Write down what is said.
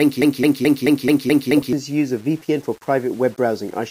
Thank reasons to use a VPN for private web browsing. I shall